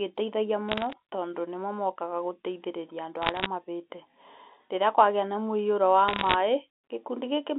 teithagia mũno tondũ nĩo mokaga gũteithĩrĩria andũ arĩa mabĩte , rĩrĩa kwagĩa na mũihũro wa maaĩ, gĩkundi gĩkĩ